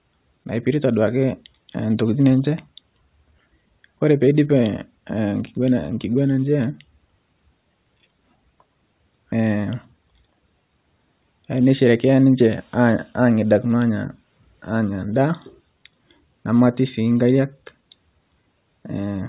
naipirta duoake ntokitin enche ore pee eidip enkiguana enche neisherekea ninche ang'idakino aanya endaa nemati sii nkariak